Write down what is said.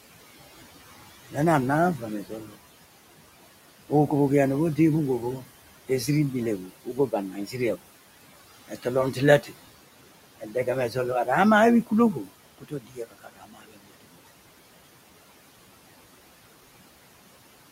okobhuau obho oditebughobho ezira ibuleba ughona nigeria obho netolon delede nedeghe nezolo ara amabho ihur ogh obho ku todighiekor kararoa bho eninetu enute